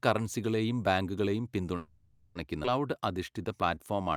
കറൻസികളെയും ബാങ്കുകളെയും പിന്തുണയ്ക്കുന്ന ക്ലൗഡ്‌ അധിഷ്ഠിത പ്ലാറ്റ്ഫോമാണ്